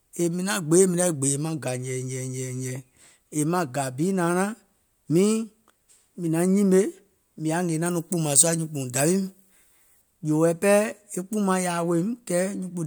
yèè mìŋ gbeè mìŋ naŋ gbèè maŋ gà nyɛ̀ɛ̀ nyɛ̀ɛ̀, yèè maŋ gà bi nȧaŋ nȧaŋ, miiŋ mìŋ naŋ nyìmè, mìŋ yaȧ nȧaŋ naȧŋ kpùùmàŋ sùà nyuùnkpùuŋ dàwiim, jòò wɛ̀i pɛɛ e kpùùmaŋ yaȧa weèim kɛɛ anyuùnkpùuŋ